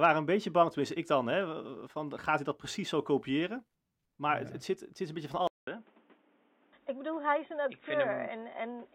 waren een beetje bang, tenminste ik dan, van gaat hij dat precies zo kopiëren? Maar het, zit, het zit een beetje van alles, hè? Ik bedoel, hij is een acteur. En, en